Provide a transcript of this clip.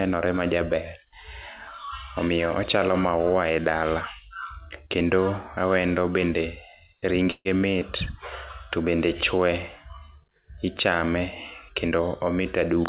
nenore majaber omiyo ochalo maua e dala. Kendo awendo bende ringe mit to bende chwe, ichame, kendo omit aduwa.